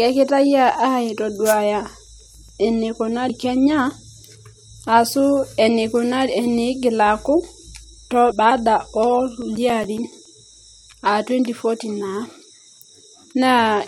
kegirae aitoduaya enikunari Kenya ashu, enikunari eneigil aaku baada oo kulie arin ah 2040 naa. Naa